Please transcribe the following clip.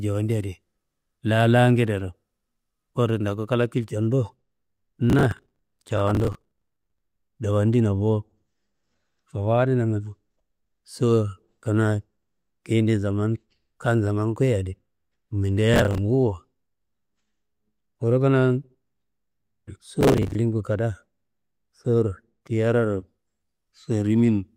jewondi adi la la ngedero kodu ndoku kla kiljenu do, na cafandu dawodina bo. Sobowu adi nangando sowur kanaa kayide zaman, kan zaman koyiye adi mindeyaro nguwuwo kuru kanaa sowuryi jilingu kadaa, sowur tiayararo sorimin,